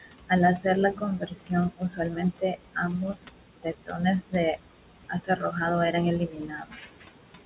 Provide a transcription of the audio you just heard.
Al hacer la conversión, usualmente ambos tetones de acerrojado eran eliminados.